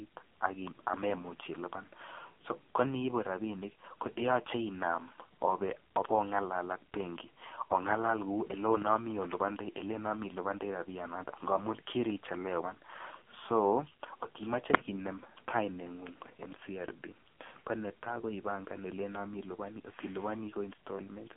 amelipan ko aniibu rabinik ko yoche oba obongalal ak benki obongalal kou Ole nomi ilipandoi rabinik amun kirichelewan so kotimoche kinem kainengung en CRB ko netai ko ipangan Ole nomdoi ilipan ak ngot iliponi ko installments